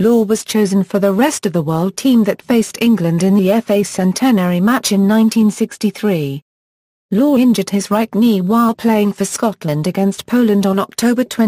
Law was chosen for the rest of the world team that faced England in the FA centenary match in 1963. Law injured his right knee while playing for Scotland against Poland on October 21,